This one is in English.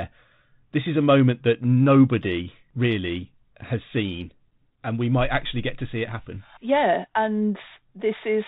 This is a moment that nobody really has seen and we might actually get to see it happen. Yeah, and this is